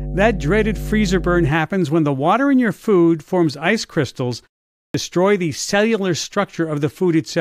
That dreaded freezer burn happens when the water in your food forms ice crystals destroy the cellular structure of the food itself.